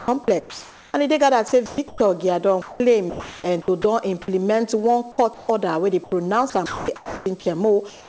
complex. And the got that say Victor Giadom claim and to don't implement one court order where they pronounce him as the acting chairman